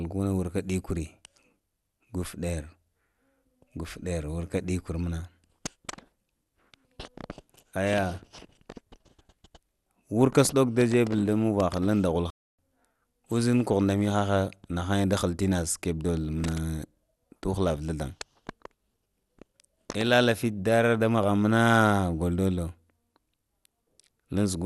zaɗalubo na warka nəkor ɗufnər gufnar warka nikov manna əeh ayah wurka suɗoko jebe dum muvah lunz adhal uzin kuho da mihaha nahanghe dhulgho muna tuhula vughvulnz, ahe ahe lala fita darra da vala maghnŋ mana ghal dogho, len